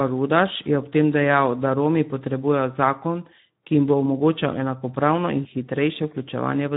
Rudaš je ob tem dejal, da Romi potrebujejo zakon, ki jim bo omogočal enakopravno in hitrejše vključevanje